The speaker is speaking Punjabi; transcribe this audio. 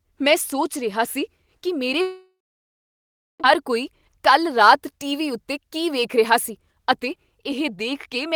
ਮੈਂ ਸੋਚ ਰਿਹਾ ਸੀ ਕੀ ਮੇਰੇ ਹਰ ਕੋਈ ਕੱਲ੍ਹ ਰਾਤ ਟੀਵੀ ਉੱਤੇ ਕੀ ਦੇਖ ਰਿਹਾ ਸੀ ਅਤੇ ਇਹ ਦੇਖ ਕੇ ਮੈਂ